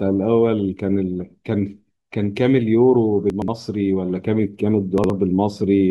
الاول كان ال... كان كان كام اليورو بالمصري ولا كام كام الدولار بالمصري